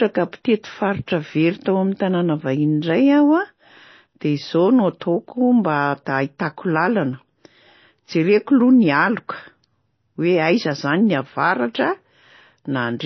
ka mpitety faritra very tao am'tanàna vahiny ndray aho a, de izao no ataoko mba ahitako làlana: jereko loha ny aloka hoe aiza zany ny avaratra na